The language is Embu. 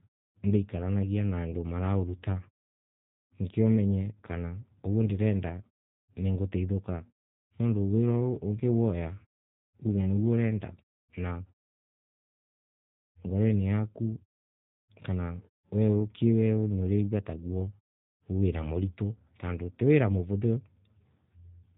nandaikaeanagia na ondo maraoruta, nikio menye kana nikio menye kana uguo ndirenda nangoteithoka. Nondo wira uyo ukiwaya uge niguo urenda na ngoroinaya yaku kana weukwou niuragua taguo wira morito tando ti wira morotho,